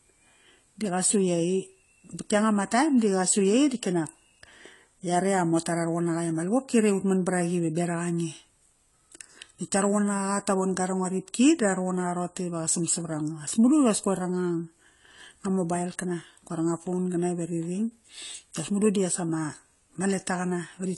Di qa su lai vat yanga ma taem di qa su lai di kanak, yare a mota ra ruqun naqa i ama lavopki retk i utuman varaqi ve beraqange. Nitk ta ruqun naqa, ra von-ga ra ngua ripki da ra ruqun naqa roqoe iva qa sam savarango as madu i as koir anga mobile kana, qoir anga phone kana ive ri ring. Das mudu di as ama, ma letter qana, a rit